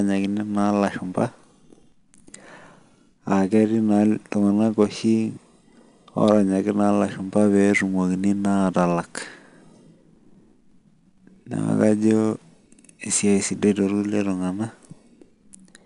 naa ilashumba, aa ketii naa iltung'anak oshi oranyaki naa ilashumba pee eetum naa iropiyiani, neeku kajo esiai sidai too ikulie tung'anak